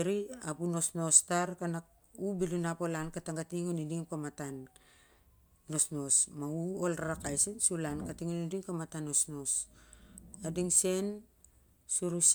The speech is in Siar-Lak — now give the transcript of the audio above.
tari a u nosnos tar nak na bel inap ol in katigating on ning to kamatan nosnos u ol rarakai sen sol au kating on i ding kamatan nosnos ading sen sur u